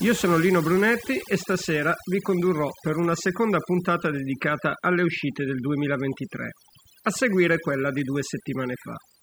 Io sono Lino Brunetti e stasera vi condurrò per una seconda puntata dedicata alle uscite del 2023, a seguire quella di due settimane fa.